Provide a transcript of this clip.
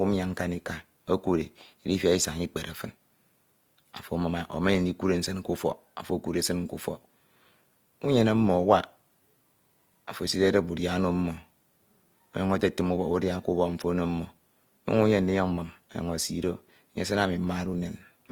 amia nkanika ekude idifiak isaña ikpere fin afo amum ọ menyem ndikuud nsin k'ufọk afo okud e esin k'udọk unyene mmo awak afi esidedep udia ono mmo ọnyañ etefin unak udia k'ubọk mfo ono mmo unyuñ unyem ndinyuñ mmum ọnyuñ esi do enye esin mmade unen